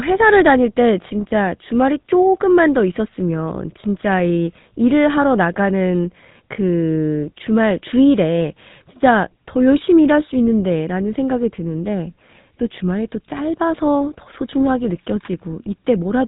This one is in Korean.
회사를 다닐 때 진짜 주말이 조금만 더 있었으면 진짜 이 일을 하러 나가는 그 주말, 주일에 진짜 더 열심히 일할 수 있는데 라는 생각이 드는데 또 주말이 또 짧아서 더 소중하게 느껴지고 이때 뭐라도